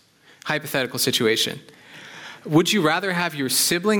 hypothetical situation, would you rather have your sibling